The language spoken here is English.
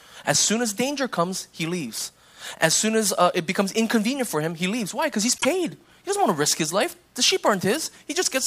As soon as danger comes, he leaves. As soon as uh, it becomes inconvenient for him, he leaves. Why? Because he's paid. He doesn't want to risk his life. The sheep aren't his. He just gets